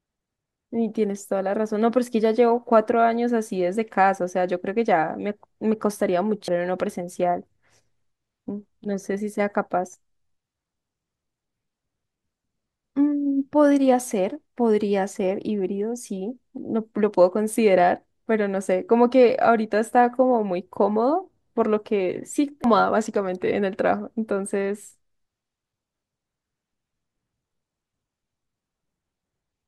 y tienes toda la razón. No, pero es que ya llevo cuatro años así desde casa, o sea, yo creo que ya me, me costaría muchísimo en uno presencial. Mm, No sé si sea capaz. Mm, podría ser, podría ser híbrido, sí, lo lo puedo considerar, pero no sé, como que ahorita está como muy cómodo, por lo que sí, cómoda básicamente en el trabajo. Entonces,